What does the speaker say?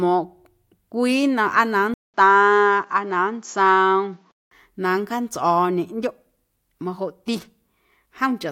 cwii nnom aa na nntaaⁿ aa na nntsoom na nncjaantsꞌo̱o̱ñe ꞌndyoꞌ majoꞌti jom